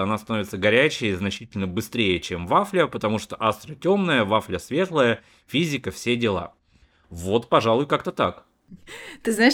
она становится горячей значительно быстрее, чем вафля, потому что Астра темная, вафля светлая, физика, все дела. Вот, пожалуй, как-то так. Ты знаешь,